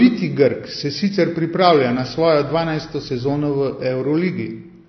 Grk se sicer pripravlja na svojo dvanajsto sezono v evroligi.